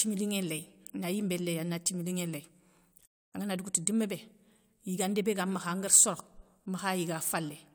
timi linŋé ley ana yimbé ley ana timi linŋé ley, anga na dougouta dima bé. Yigandé bé ga makha angara soro makha yiga a falé,